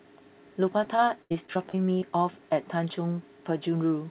Luberta is dropping me off at Tanjong Penjuru